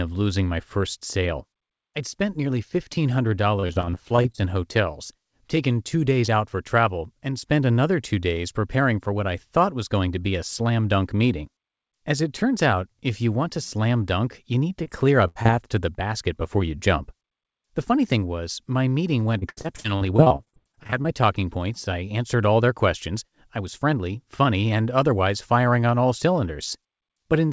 of losing my first sale. I'd spent nearly $1,500 on flights and hotels, taken two days out for travel, and spent another two days preparing for what I thought was going to be a slam dunk meeting. As it turns out, if you want to slam dunk, you need to clear a path to the basket before you jump. The funny thing was, my meeting went exceptionally well. I had my talking points, I answered all their questions, I was friendly, funny, and otherwise firing on all cylinders. But in